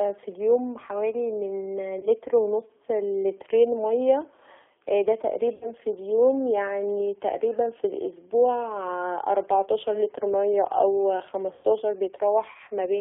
في اليوم حوالي من لتر ونص ل لترين مايه دا تقريبا في اليوم يعني تقريبا في الأسبوع اربعتاشر لتر مايه او خمستاشر بيتراوح ما بين